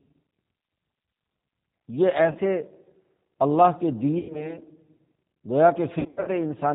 یہ ایسے اللہ کے دین گویا کہ فطرت انسانیت